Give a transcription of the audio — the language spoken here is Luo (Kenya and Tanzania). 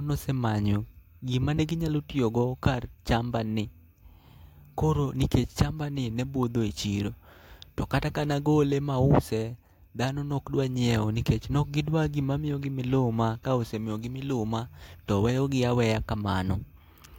nosemanyo gima ne ginyalo tiyogo kar chamba ni. Koro nikech chamba ni ne budho e chiro, to kata ka nagole mause, dhano nok dwa nyiewo. Nikech nok gidwa gima miyogi miluma, ka osemiyogi miluma to weyogi aweya kamano.